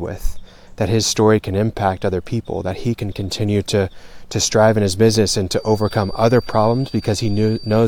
with, that his story can impact other people, that he can continue to, to strive in his business and to overcome other problems because he knew, knows